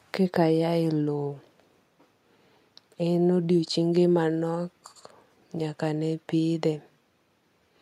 koka yae low. En odiochienge manok nyaka ne pidhe.